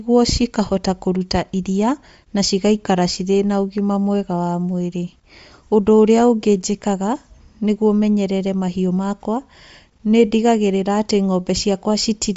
nĩguo cikahota kũruta iria na cigaikara cirĩ na ũgima mwega wa mwĩrĩ. Ũndũ ũrĩa ũngĩ njĩkaga nĩguo menyerere mahiũ makwa, nĩ ndigagĩrĩra atĩ ngombe ciakwa citirĩ